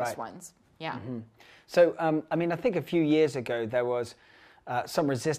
right. ones. Yeah. Mm -hmm. So, um, I mean, I think a few years ago there was uh, some resistance